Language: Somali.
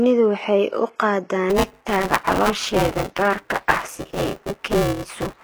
waxay u qaadaa nectar-ka caloosheeda gaarka ah si ay u kaydiso